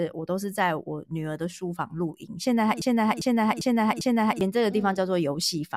我都是在我女儿的书房录音。现在她已前这个地方叫做游戏房，